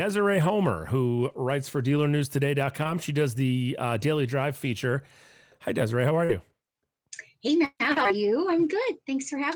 Desiree Homer, who writes for dealernewstoday.com. She does the uh, Daily Drive feature. Hi, Desiree. How are you? Hey, Matt, how are you? I'm good. Thanks for having